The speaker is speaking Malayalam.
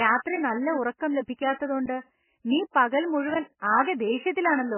രാത്രി നല്ല ഉറക്കം ലഭിക്കാത്തതോണ്ട് നീ പകൽ മുഴുവൻ ആകെ ദേഷ്യത്തിലാണല്ലോ